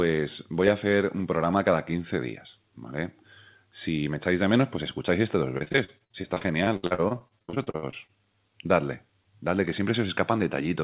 pues voy a hacer un programa cada 15 días, ¿vale? Si me echáis de menos, pues escucháis este dos veces. Si está genial, claro. Vosotros, dadle. Dadle, que siempre se os escapan detallitos.